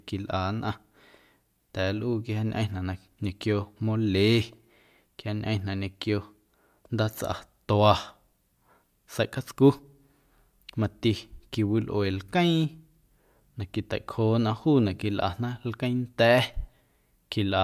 quilꞌa nnꞌaⁿ nnda̱a̱ nlꞌuu na quijañꞌeⁿnaꞌ ñequio mole quijaañꞌeⁿnaꞌ ñequio ndaatsꞌatua seiꞌ catscu mati quiwilꞌue lqueeⁿ na quiteicjoo nnꞌaⁿ juunaꞌ quilꞌana lqueeⁿnda̱, quilꞌa